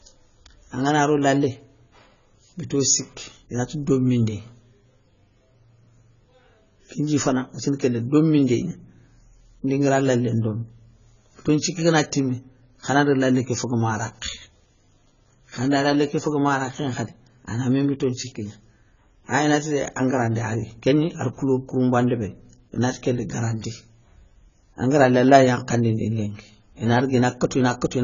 Angana ro lalé, bito siki, inati domindé, kén ndji fana otini kénda domindé gna, ndi gara laléndone. Bito nthiki gana timé, khana daga lalé ké faga ma rakhé, khanda lalé ké faga ma rakhénŋa khadi. a na mé mbito nthiki gna, aa inati dé angara ndé ari kégni ar koulor kouroumba ndébéri, inati kénda gara nté, angara lé alay yankhandindé lénki, ina raga ina kotou ina kotou